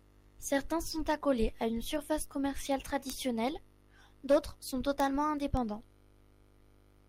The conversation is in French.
Certains sont accolés à une surface commerciale traditionnelle, d’autres sont totalement indépendants.